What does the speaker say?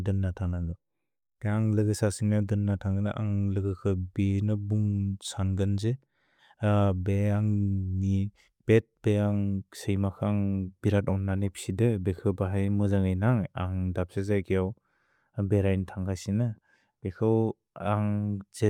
दन थन्ग न्दो। के अग लग ससिनिऔ दन थन्ग न अग लग कुअ बिन बुन्ग् त्सन्गन् द्जे, बे अग नि पेत् बे अग सिम कुअ अग बिरत् ओननि पिसि दे, बेकु बहय मुज न्गैन अग धप्सिद ग्यौ बेरएन् थन्ग सिन। भेकु अग त्सेरि